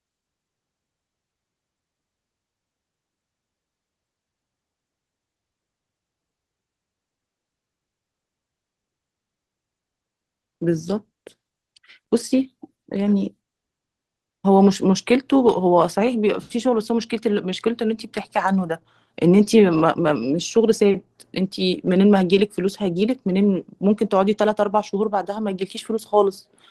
بالظبط بصي يعني هو مش مشكلته هو صحيح بيبقى في شغل بس هو مشكلته مشكلته اللي انت بتحكي عنه ده ان انت ما ما مش شغل ثابت انت منين ما هيجيلك فلوس هيجيلك منين ممكن تقعدي 3 4 شهور بعدها ما يجيلكيش فلوس خالص